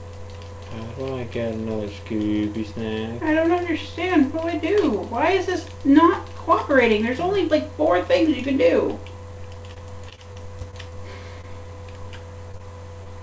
How do I get another Scooby snack? I don't understand. What do I do? Why is this not cooperating? There's only like four things you can do.